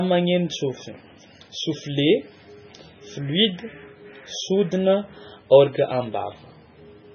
magneno tsôfina: sofle, flute, sodina, orgue am-bava.